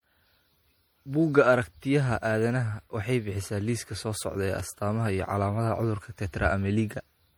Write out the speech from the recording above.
Buugga Aragtiyaha Aadanahawaxay bixisaa liiska soo socda ee astamaha iyo calaamadaha cudurka Tetra ameliga .